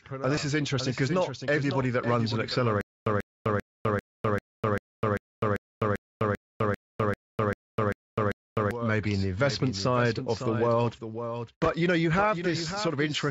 entrepreneur. And this is interesting because not everybody that runs an accelerator maybe in the investment side of the world. But, you know, you have this sort of